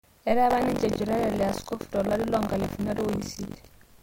Etaa apa ninche lchoreta le askofu to lari loonkalifuni are o isiet